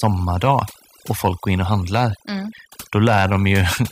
sommardag och folk går in och handlar. Mm. Då lär de ju